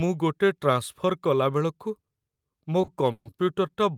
ମୁଁ ଗୋଟେ ଟ୍ରାନ୍ସଫର୍ କଲା ବେଳକୁ ମୋ' କମ୍ପ୍ୟୁଟରଟା